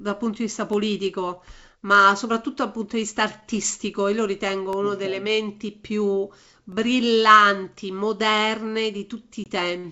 dal punto di vista politico, ma soprattutto dal punto di vista artistico. Io lo ritengo uno delle Ok. menti più brillanti, moderne di tutti i tempi